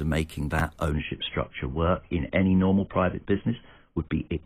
of making that ownership structure work in any normal private business would be